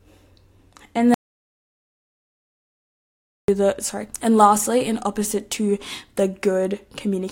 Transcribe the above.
And the sorry, and lastly, in opposite to the good